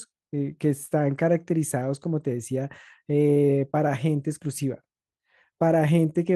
eh, que están caracterizados, como te decía, eh, para gente exclusiva, para gente que